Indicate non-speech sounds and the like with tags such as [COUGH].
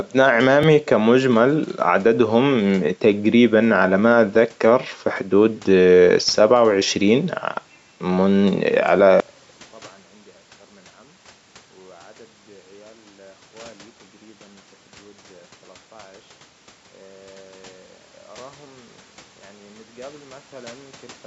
أبناء عمامي كمجمل عددهم تقريباً على ما أتذكر في حدود سبعة وعشرين [HESITATION] من على [HESITATION] طبعاً عندي أكثر من عم وعدد عيال إخوالي تقريباً في حدود ثلاثطعش أراهم يعني نتقابل مثلاً كل